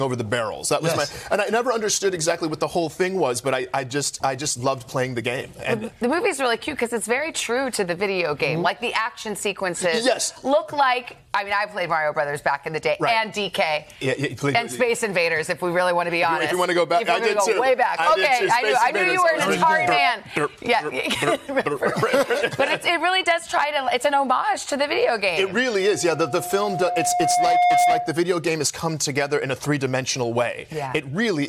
over the barrels. That was yes. my and I never understood exactly what the whole thing was, but I, I just I just loved playing the game. And the movie's really cute because it's very true to the video game. Like the action sequences yes. look like I mean I played Mario Brothers back in the day right. and DK yeah, yeah, and Space Invaders if we really want to be honest. If you, if you want to go back, I did go too. way back. I okay, I knew, I knew you were an Atari man. yeah, but it, it really does try to. It's an homage to the video game. It really is. Yeah, the, the film. Do, it's it's like it's like the video game has come together in a three dimensional way. Yeah. it really